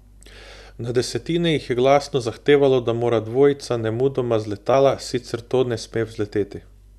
Na desetine jih je glasno zahtevalo, da mora dvojica nemudoma z letala, sicer to ne sme vzleteti.